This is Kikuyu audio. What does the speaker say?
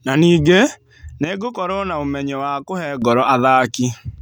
Na ningĩ, nĩngũkorwo na ũmenyo wa kũhe ngoro athaki.